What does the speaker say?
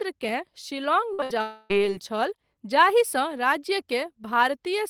शिलांग बजाओल गेल छल जाहिसँ राज्यकेँ भारतीय